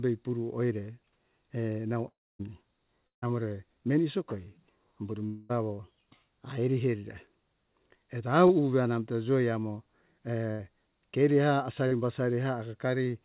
puru oire e nau ahani namore meni sokoi umbuto tawo hairi erira eto auwo amta joe awo keriha asari basari ha hakari